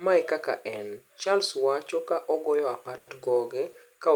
mae e kaka en',Charles wacho ka ogoyo apat goge